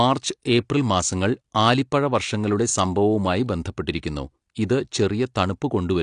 March, April മാസങ്ങൾ ആലിപ്പഴ വർഷങ്ങളുടെ സംഭവവുമായി ബന്ധപ്പെട്ടിരിക്കുന്നു, ഇത് ചെറിയ തണുപ്പ് കൊണ്ടുവരുന്നു.